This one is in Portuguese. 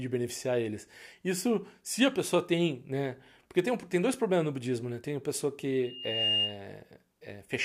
de beneficiar eles. Isso, se a pessoa tem, né? Porque tem, tem dois problemas no budismo, né? Tem a pessoa que é, é